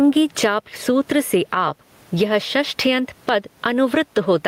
आङि चाप सूत्र से आप, यह षष्ठ्यन्त पद अनुवृत्त होता